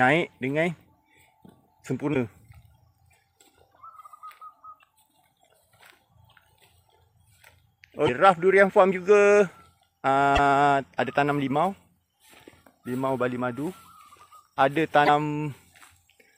naik dengan sempurna. raf durian farm juga. Ah, ada tanam limau. Limau bali madu. Ada tanam